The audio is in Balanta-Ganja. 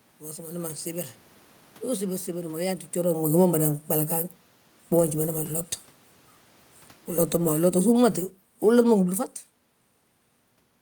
uwosama umanan sibir. Ndu usibirsibirma uyaanti gjooraŋ ma, gima umadan ɓalaga, uboonji ma umanan lot, ulotima usúmmati, unlotima ngi blúŧat.